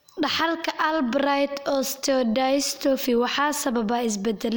Dhaxalka Albright osteodystophy waxaa sababa isbeddellada